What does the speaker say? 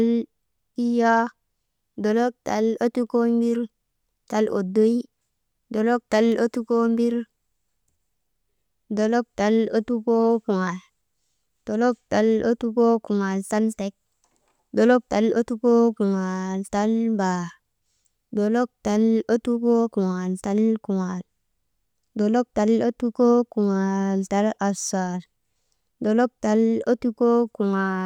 Tal iyaa, dolok tal ottukoo mbir tal oddoy, dolok tal ottukoo mbir, dolok tal ottukoo kuŋaal, dolok tal ottukoo kuŋaal tal tek, dolok tal ottukoo kuŋaal tal mbaar, dolok tal ottukoo kuŋaal tal kuŋal, dolok tal ottukoo kuŋaal tal asaal, dolok tal ottukoo kuŋaal